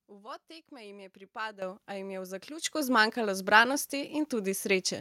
Uvod tekme jim je pripadel, a jim je v zaključku zmanjkalo zbranosti in tudi sreče.